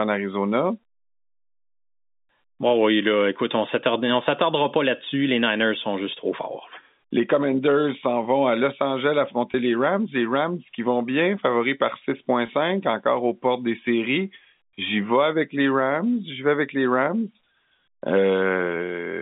en Arizona. Bon, oui, là, écoute, on s'attardera pas là-dessus. Les Niners sont juste trop forts. Les Commanders s'en vont à Los Angeles affronter les Rams. Les Rams qui vont bien, favoris par 6.5, encore aux portes des séries. J'y vais avec les Rams. J'y vais avec les Rams. Euh,